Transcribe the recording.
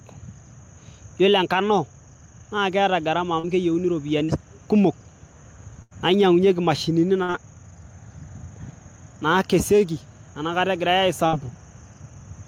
yiolo enkano naa keeta garama amu keyieuni iropiyiani kumok nainyiang'unyieki imashinini naakesieki enakata egirai aisambu